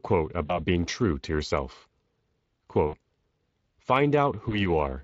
quote about being true to yourself. Quote, Find out who you are